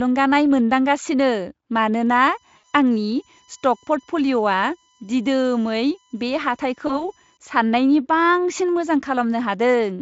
थुलुंगानाय मोनदांगासिनो मानोना आंनि स्ट'क प'र्टफ'लिय'आ दिदोमै बे हाथाइखौ साननायनि बांसिन मोजां खालामनो हादों।